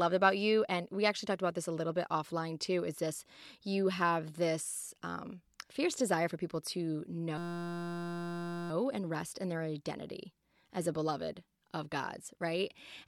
loved about you and we actually talked about this a little bit offline too is this you have this um fierce desire for people to know and rest in their identity as a beloved of God's, right?